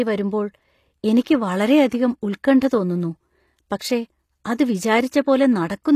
എനിക്ക് വളരെയധികം ഉത്കണ്ഠ തോന്നുന്നു , പക്ഷേ അത് വിചാരിച്ച പോലെ നടക്കുന്നില്ല.